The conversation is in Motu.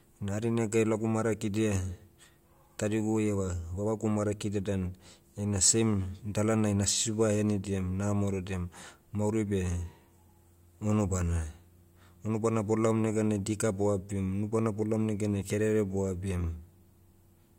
Na hari negai lagu marakidia, tadigu eiava, vavagu marakidia dan, eina same, dalanai na sisiba henidiam, na maorodiam, mauri beh, unubana. Unubana bolaom neganai dika boabim, unubana bolaom neganai kerere boabiam.